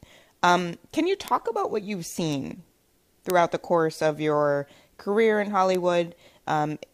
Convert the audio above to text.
um, can you talk about what you've seen throughout the course of your career in hollywood um,